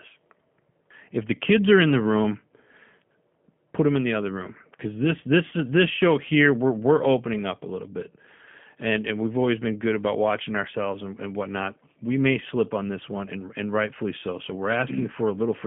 if the kids are in the room, put them in the other room because this this this show here we're we're opening up a little bit, and and we've always been good about watching ourselves and, and whatnot. We may slip on this one, and and rightfully so. So we're asking for a little